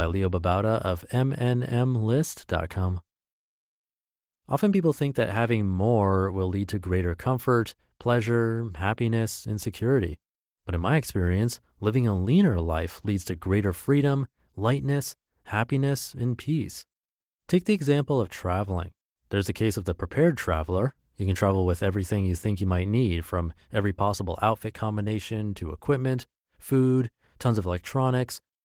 Leo Babauta of MNMList.com. Often people think that having more will lead to greater comfort, pleasure, happiness, and security. But in my experience, living a leaner life leads to greater freedom, lightness, happiness, and peace. Take the example of traveling. There's the case of the prepared traveler. You can travel with everything you think you might need, from every possible outfit combination to equipment, food, tons of electronics,